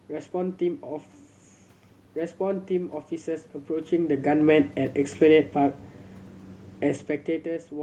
response team of response team officers approaching the gunman at Esplanade Park as spectators